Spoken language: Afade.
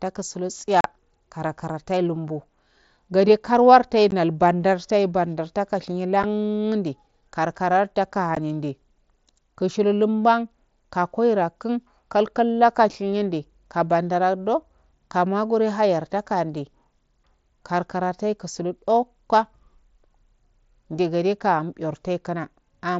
tkuslo tsiya kara kara tai lumba gade karwa tai nar bandar tai bandar taka shinye lan ndi karkarar tukani kushilo lumbari ka koira kun kal kal shinyende kaba ndara do kama gorel hayartaka hande karkari tai kusudo do ndegade kambiyo tai kuna